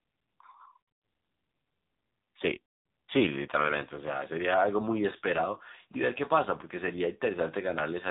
Sí, sí, literalmente, o sea, sería algo muy esperado y ver qué pasa, porque sería interesante ganarles